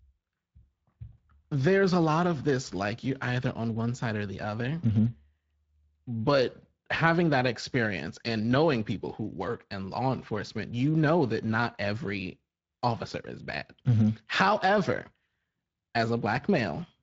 there's a lot of this like you're either on one side or the other. Mm-hmm. But having that experience and knowing people who work in law enforcement, you know that not every officer is bad. Mm-hmm. However, as a black male,